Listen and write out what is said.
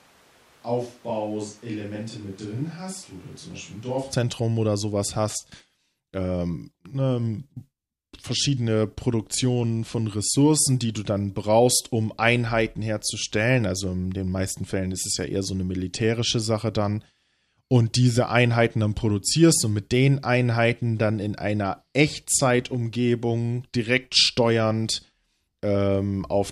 Aufbauelemente mit drin hast, wo du zum Beispiel ein Dorfzentrum oder sowas hast. Ähm, ne, verschiedene Produktionen von Ressourcen, die du dann brauchst, um Einheiten herzustellen. Also in den meisten Fällen ist es ja eher so eine militärische Sache dann. Und diese Einheiten dann produzierst und mit den Einheiten dann in einer Echtzeitumgebung direkt steuernd ähm, auf